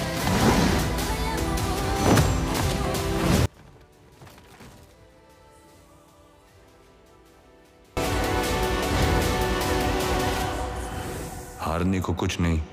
हारने को कुछ नहीं